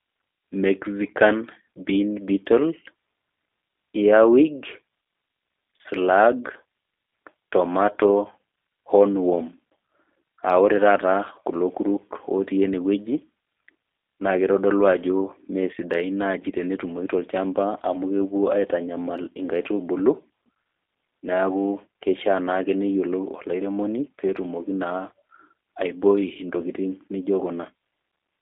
mexican bee cattle, ear wig, slag, tomato own worm, aa ore taata kulo kuruk otii ene wueji, naa keitodolu naaji ajo mee sidain tenetumoyu tolchamba, amu kepuo aitanyamal inkaitubulu, neaku keishaa naake peeyiolou olairemoni paake petumoki naake aibooi intokitin naijo kuna.